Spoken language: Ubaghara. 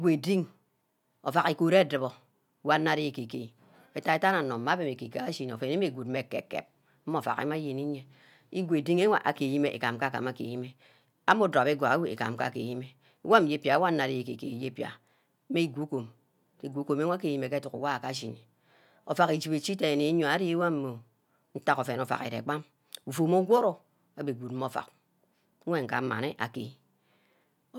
Igwe-din ovack igod edubor, wana arear ke ege ge, idan dan onor mmeh abbe ege-ge ashini, abbe good mme eke kep, mme ovack wor ayeni-mmeh igwe-din nweh igame iga agame agear mmeh amme ijop igwa ewe igam iga agear mmeh iwon ibia wor onor arear agear-gear iyibia woh igugom ichi ne-ameh wor amah ntaghe oben ovack ire iob uwm uguru abbeh good mme ovack nwe nga amah nne agear